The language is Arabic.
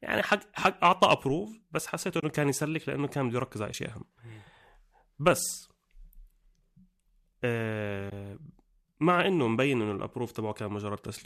يعني حق حق اعطى ابروف بس حسيت انه كان يسلك لانه كان بده يركز على اشياء اهم بس آه، مع انه مبين انه الابروف تبعه كان مجرد